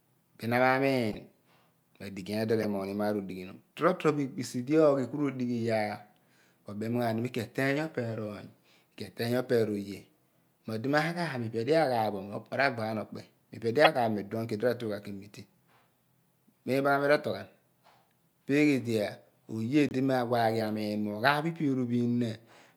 bm na ma mrin mo adigey adol emoogh ni maar odighinom totrobo ekpisi di oghi ku radighi iyaar ko bem gham mo iki eteem opeer opear oony opear oye mo ma ghaaph ipe odi erghaaph bo ra/gba ghem okpe ipe odi aghaaph ku retuugh ghan ke muse mo iibaghams re/torghen peeghe di iyaar oye di ma waaghi amiin mu ogho aaph pe eru bo ihne